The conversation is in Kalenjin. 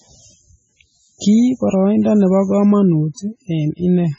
Ki boroindo nebo komonut eng inne .